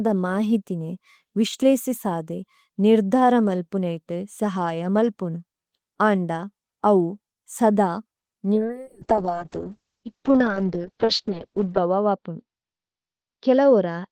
മാഹിതിനു വിശ്ലേസിസദു നിര്ധരമല്പുനേതേ സഹയമല്പുനു। അന്ദ, ഔ സദ, ഗ്ന്യയയുതവദു ഇപുനാന്ദു പ്രശ്നേ ഉദ്ബവവപുനു। കേല ഓര